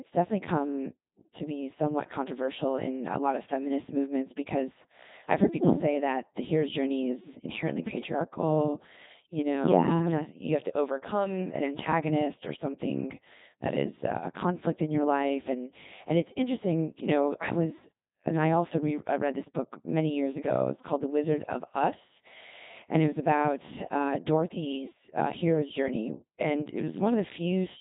it's definitely come to be somewhat controversial in a lot of feminist movements because I've heard mm-hmm. people say that the hero's journey is inherently patriarchal. You know, yeah. there's someone else, you have to overcome an antagonist or something that is uh, a conflict in your life, and and it's interesting. You know, I was and I also re- uh, read this book many years ago. It's called The Wizard of Us, and it was about uh, Dorothy's uh, hero's journey. And it was one of the few